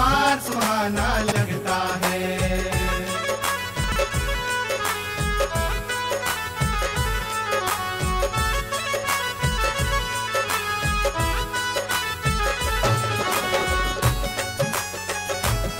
द्वार सुहाना लगता है